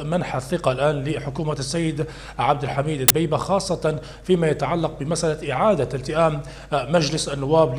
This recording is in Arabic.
منح الثقة الآن لحكومة السيد عبد الحميد البيبة خاصة فيما يتعلق بمسألة إعادة التئام مجلس النواب